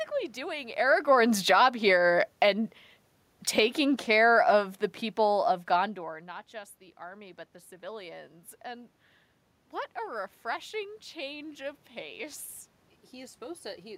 doing Aragorn's job here and taking care of the people of Gondor, not just the army, but the civilians. And what a refreshing change of pace. He is supposed to he